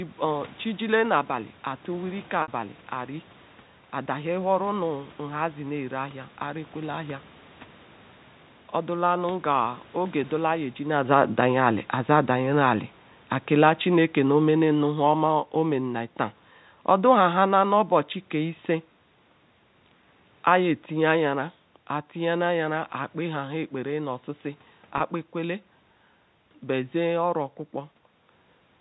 Chijizi nu obohi atu wiri ke obeh ori adahiho ru nu nha aze nere ahia arekwele ahia odula nunga opo dula ajinaza dayi ali aze ada yiri ali akela chinke nu omenem nu ituoma omnaya fa odahana nu obochi ke ishi ayetiyayara akpe ha okpere nu osiesie akpekwele bezie oro okwukwo